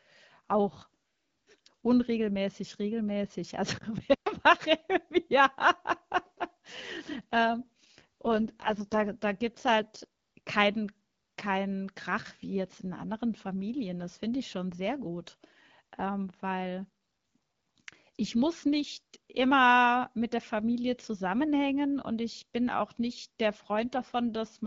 auch Unregelmäßig, regelmäßig, also mehrfach im Jahr. Ähm, und also da da gibt's halt keinen keinen Krach wie jetzt in anderen Familien. Das finde ich schon sehr gut, ähm, weil ich muss nicht immer mit der Familie zusammenhängen und ich bin auch nicht der Freund davon, dass